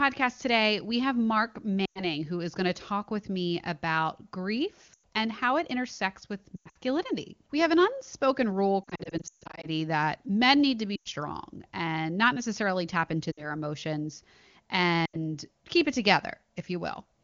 podcast today, we have Mark Manning, who is going to talk with me about grief and how it intersects with masculinity. We have an unspoken rule kind of in society that men need to be strong and not necessarily tap into their emotions and keep it together if you will.